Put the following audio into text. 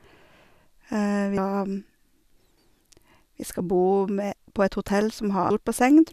vi skal Vi skal bo med på et hotell som har stort basseng,